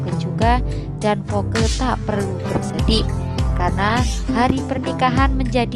juga dan Voke tak perlu bersedih karena hari pernikahan menjadi